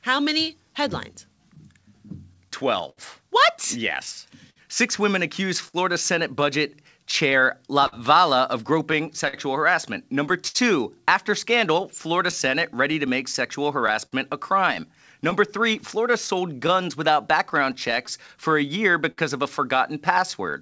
How many headlines? 12. What? Yes. Six women accuse Florida Senate budget chair Latvala of groping sexual harassment. Number two, after scandal, Florida Senate ready to make sexual harassment a crime. Number three, Florida sold guns without background checks for a year because of a forgotten password.